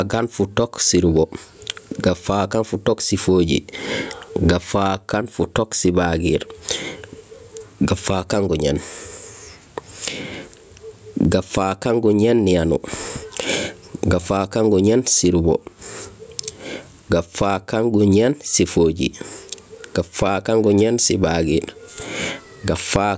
futokk surubo, gafakaan futook sifojiir, gafakaan futook sibagiir, gafakaan guñéén, gafakaan guñéén niyanuur, gafakaan guñéén surubo, gafakaan guñéén sifojiir, gafakaan guñéén sibagiir, gafakaan